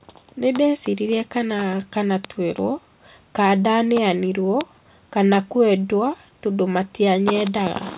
Nĩndecirirĩe kana kanateirwe ,kadaneanirwe kana kwendua tondũ matĩanyendaga"